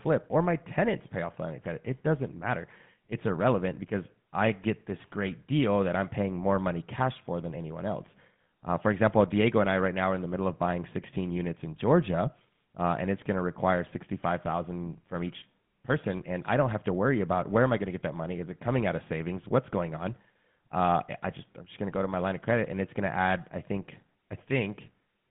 flip, or my tenants pay off the line of credit. It doesn't matter. It's irrelevant because I get this great deal that I'm paying more money cash for than anyone else. Uh, for example, Diego and I right now are in the middle of buying 16 units in Georgia, uh, and it's going to require 65,000 from each person. And I don't have to worry about where am I going to get that money? Is it coming out of savings? What's going on? uh, I just I'm just gonna go to my line of credit and it's gonna add I think I think